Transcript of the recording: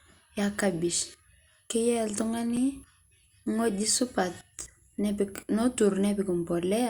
enkapish keyieu oltung'ani ewueji supat neturr nepik mbolea